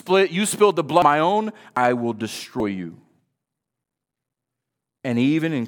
split, you spilled the blood my own, I will destroy you. And even in